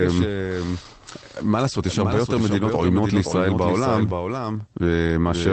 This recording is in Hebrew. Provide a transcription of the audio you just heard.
ש... מה לעשות, יש הרבה יותר מדינות עוינות לישראל בעולם אה, מאשר